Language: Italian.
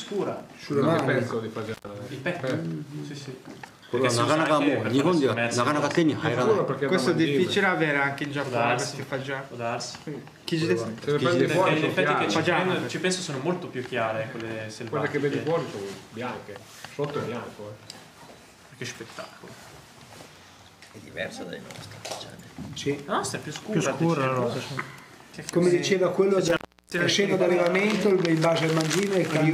scura. Sulle pezzo di fagiana. Di pezzo? Mm. Sì, sì. questo è difficile avere anche in Giappone questi fagiani. Chigi di fuori. Le effetti che ci, prendo, ci penso sono molto più chiare quelle selvatiche. Quelle che vedi fuori sono bianche, sotto è bianco. Eh. Che spettacolo. È diversa dai nostri cioè. fagiani. La nostra è più scura. Più scura la nostra come diceva quello scena d'allevamento il bacio mangino e il camion